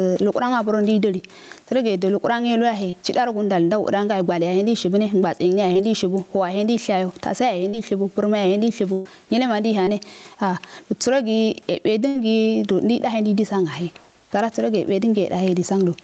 lukuwam abro e ndei. dili sərogi yedə lukuran yeluw ahe chidarəgu ndali e ndau dədangayo gwale yahe ndei shibune ngwatse yengne yahe uslei shiba howahe ndei shayo tasaye yahe ndaushibu birima yahe ndeishubu bnyilema ndeihamma a sərogi yaɓe dəngi ndei dahe ndie disanwa he gona sərogi yabedə gi yeɗahe ndei disandu